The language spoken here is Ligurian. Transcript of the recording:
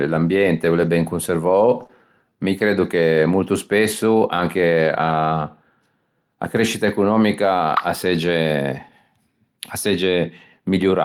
l'ambiente o l'é ben conservou mi creddo che molto spesso anche a a crescita econòmica a segge a segge miliorâ